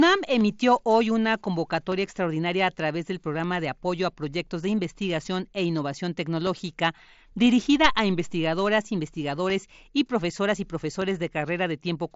UNAM emitió hoy una convocatoria extraordinaria a través del programa de apoyo a proyectos de investigación e innovación tecnológica dirigida a investigadoras, investigadores y profesoras y profesores de carrera de tiempo